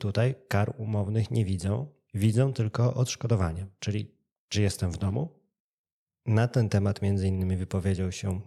tutaj kar umownych nie widzą, widzą tylko odszkodowanie, czyli czy jestem w domu. Na ten temat między innymi wypowiedział się